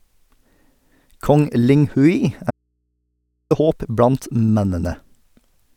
Kong Linghui er håp blant mennene.